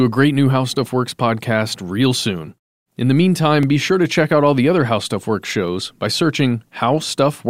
a great new How Stuff Works podcast real soon. In the meantime, be sure to check out all the other How Stuff Works shows by searching How Stuff